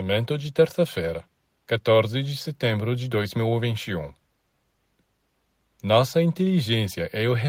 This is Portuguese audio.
Pensamento de terça-feira, 14 de setembro de 2021. Nossa inteligência é o